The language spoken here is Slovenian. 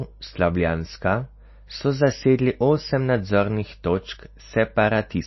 Slavjanska so zasedli osem nadzornih točk separatistov.